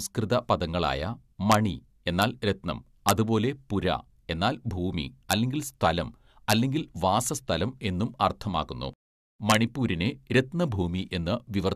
സംസ്‌കൃത പദങ്ങളായ മണി എന്നാൽ രത്നം, അതുപോലെ പുര, എന്നാൽ ഭൂമി അല്ലെങ്കില്‍ സ്ഥലം അല്ലെങ്കില്‍ വാസസ്ഥലം എന്നും അർത്ഥമാക്കുന്നു, മണിപ്പൂരിനെ 'രത്നഭൂമി' എന്ന്